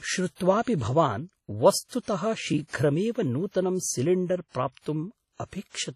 श्रुत्वापि भवान् वस्तुतः शीघ्रमेव नूतनं सिलिण्डर् प्राप्तुं अपेक्षते